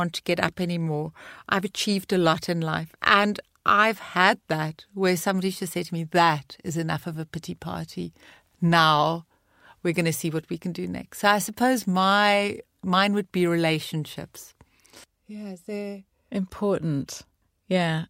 want to get up anymore, I've achieved a lot in life. And I've had that where somebody just said to me, That is enough of a pity party. Now we're going to see what we can do next. So I suppose my Mine would be relationships. Yeah, they're important. Yeah,